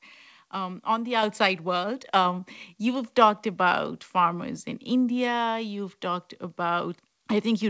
Um, on the outside world. Um, you've talked about farmers in India, you've talked about I think you